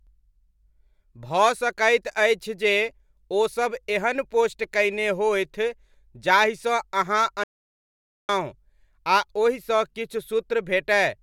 भऽ सकैत अछि जे ओसब एहन पोस्ट कयने होथि जाहिसँ अहाँ छलहुँ आ ओहिसँ किछु सूत्र भेटय।